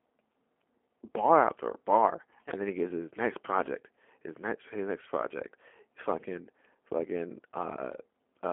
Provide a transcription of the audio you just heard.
bar after bar, and then he gets his next project, his next his next project, fucking fucking uh uh,